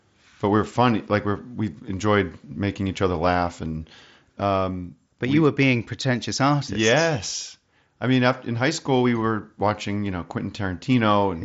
But we are funny. Like, we we enjoyed making each other laugh. and. Um, but we, you were being pretentious artists. Yes. I mean, in high school, we were watching, you know, Quentin Tarantino and